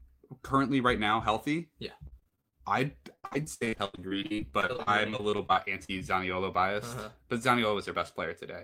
currently, right now, healthy. Yeah. I'd I'd say Pellegrini, but Pellegrini. I'm a little bi- anti Zaniolo biased. Uh-huh. But Zaniolo was their best player today.